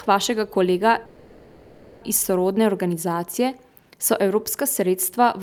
vašega kolega iz sorodne organizacije so evropska sredstva